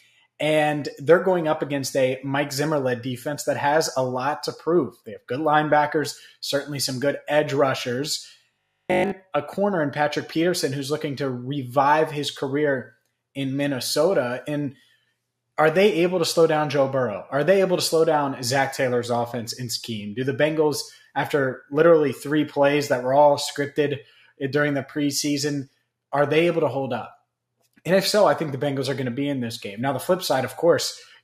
And they're going up against a Mike Zimmer led defense that has a lot to prove. They have good linebackers, certainly some good edge rushers, and a corner in Patrick Peterson who's looking to revive his career in Minnesota. And are they able to slow down Joe Burrow? Are they able to slow down Zac Taylor's offense and scheme? Do the Bengals, after literally three plays that were all scripted during the preseason, are they able to hold up? And if so, I think the Bengals are going to be in this game. Now, the flip side, of course,